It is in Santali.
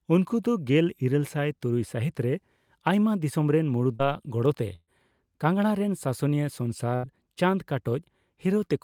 ᱩᱱᱠᱩ ᱫᱚ ᱜᱮᱞᱤᱨᱟᱹᱞᱥᱟᱭ ᱛᱩᱨᱩᱭ ᱥᱟᱹᱦᱤᱛ ᱨᱮ ᱟᱭᱢᱟ ᱫᱤᱥᱚᱢ ᱨᱮᱱ ᱢᱩᱲᱩᱫ ᱟᱜ ᱜᱚᱲᱚᱛᱮ ᱠᱟᱝᱲᱟᱨᱮᱱ ᱥᱟᱥᱚᱱᱤᱭᱟᱹ ᱥᱚᱝᱥᱟᱨ ᱪᱟᱸᱫ ᱠᱟᱴᱳᱪ ᱦᱤᱨᱟᱹᱣ ᱛᱮᱠᱚ